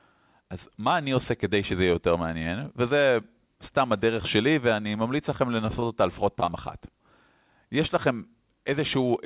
אז מה אני עושה כדי שזה יהיה יותר מעניין? וזה סתם הדרך שלי, ואני ממליץ לכם לנסות אותה לפחות פעם אחת. יש לכם איזשהו